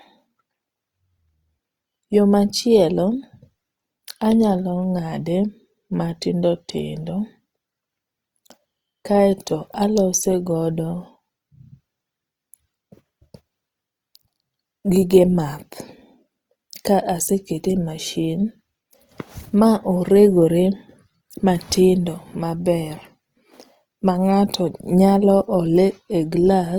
Yo machielo anyalo ng'ade matindo tindo kaeto aloso godo gige math ka asekete e masin ma oregore matindo maber ma ng'ato nyalo ole e glass